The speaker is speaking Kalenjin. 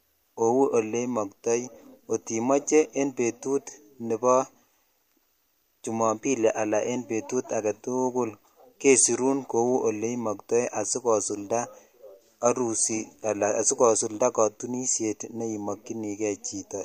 kou oleimoktoi kotimoche en betut nebo chumombili anan ko en betut agetukul kesirun kou oleimoktoi asikosulda orusi ana sikosilda kotunishet neimokinigee chito